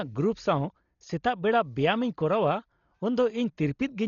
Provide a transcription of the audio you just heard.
group ᱥᱟᱶ ᱥᱮᱛᱟᱜ ᱵᱮᱲᱟ ᱵᱮᱭᱟᱢᱤᱧ ᱠᱚᱨᱟᱣᱟ ᱩᱱᱫᱚ ᱤᱧ ᱛᱤᱨᱯᱤᱛ ᱜᱮᱧ